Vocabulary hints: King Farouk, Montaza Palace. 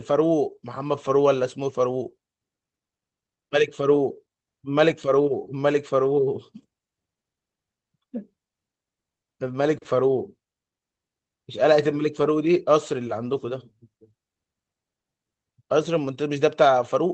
فاروق محمد فاروق ولا اسمه فاروق ملك فاروق ملك فاروق ملك فاروق الملك فاروق مش قلقة الملك فاروق دي قصر اللي عندكم ده قصر المنتزه مش ده بتاع فاروق